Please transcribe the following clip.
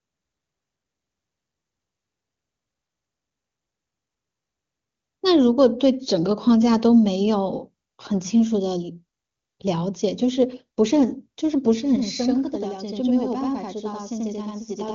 那如果对整个框架都没有很清楚的了解，就是不是很，就是不是很深刻的了解，就没有办法知道现阶段自己到